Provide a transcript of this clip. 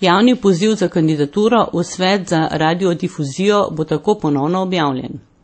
Javni poziv za kandidaturo v svet za radiodifuzijo bo tako ponovno objavljen.